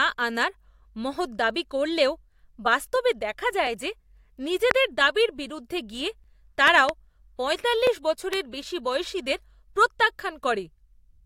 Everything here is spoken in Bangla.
আনার মহৎ দাবি করলেও বাস্তবে দেখা যায় যে নিজেদের দাবির বিরুদ্ধে গিয়ে তারাও পয়তাল্লিশ বছরের বেশি বয়সীদের প্রত্যাখ্যান করে।